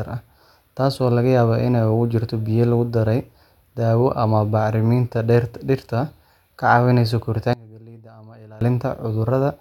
ah, taas oo laga yaabo inuu ku jiro biyo lagu daray dawo ama bacriminta dhirta ka caawinaysa koritaanka galleyda ama ilaalinta cudurrada